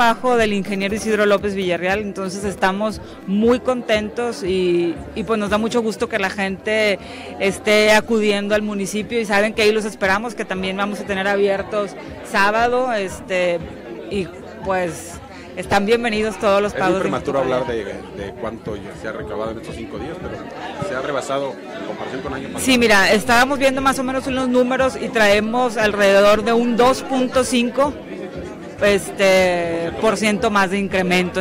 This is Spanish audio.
trabajo del ingeniero Isidro López Villarreal. Entonces estamos muy contentos y, y pues nos da mucho gusto que la gente esté acudiendo al municipio y saben que ahí los esperamos, que también vamos a tener abiertos sábado, este, y pues están bienvenidos todos los padres Es prematuro hablar de, cuánto ya se ha recaudado en estos cinco días, pero se ha rebasado en comparación con año pasado. Sí, mira, estábamos viendo más o menos unos números y traemos alrededor de un 2.5 este por ciento más de incremento.